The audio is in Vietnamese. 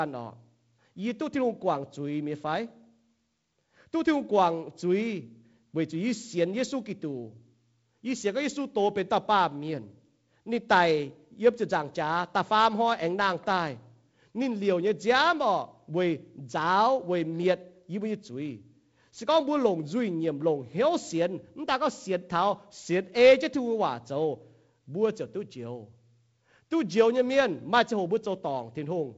can đó y tu thiên quảng chui mi phải tu thiên quảng chui bởi vì y xiên Giêsu Kitô y xiên cái Giêsu tổ bên ta ba miền ni tài yếp cho giảng trả ta phàm hoa ảnh nàng tài ni liều như giá mà 为早为灭，伊要注意。是讲不龙最严龙晓线，唔打个线头线 A 即条话做，不就都照，都照入面，咪就好不做当天空，